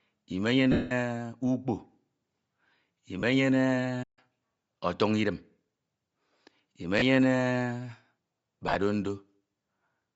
imenyene ukpo, imenyene ọtọñ idim imenydne badondo,